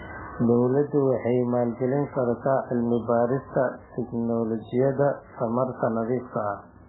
Dawladdu waxay maalgelin kartaa cilmi-baarista tignoolajiyada tamarta nadiifka ah.